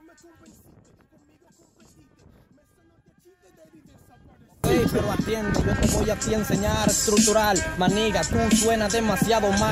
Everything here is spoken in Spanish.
me convenciste, conmigo competiste. Me sonó de chiste, debí desaparecer. Ok, pero atiende, yo te voy a enseñar estructural. Maniga, tú suena demasiado mal.